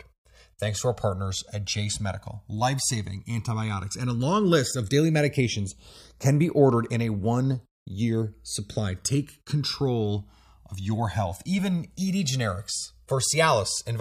Thanks to our partners at Jase Medical, life saving antibiotics and a long list of daily medications can be ordered in a one year supply. Take control of your health. Even ED generics for Cialis and